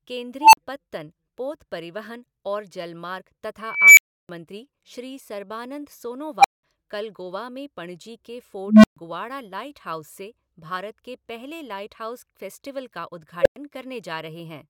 केन्द्रीय पत्तन, पोत परिवहन और जलमार्ग तथा मंत्री श्री सर्बानंद सोनोवाल कल गोवा के पणजी में फ़ोर्ट अगुआड़ा लाइट हाउस से भारत के पहले लाइट हाउस फ़ेस्टिवल का उद्घाटन करने जा रहे हैं।